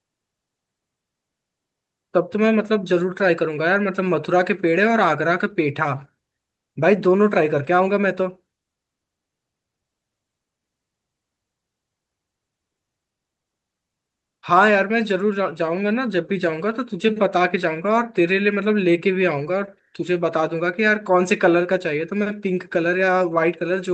तब तो मैं मतलब जरूर ट्राई करूंगा यार मतलब मथुरा के पेड़े और आगरा का पेठा भाई दोनों ट्राई करके आऊंगा मैं तो हाँ यार मैं जरूर जा, जाऊंगा ना जब भी जाऊंगा तो तुझे बता के जाऊंगा और तेरे लिए मतलब लेके भी आऊंगा और तुझे बता दूंगा कि यार कौन से कलर का चाहिए तो मैं पिंक कलर या वाइट कलर जो